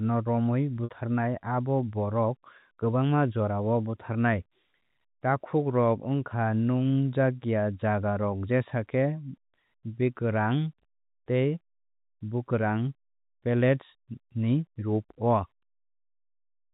no romwi butharnai abo bórok kwbángma jorao butharnai. Takhok rok wngkha nwngjakya jagarok jesa khe bakarang tei bwkarang pellets ni rup o.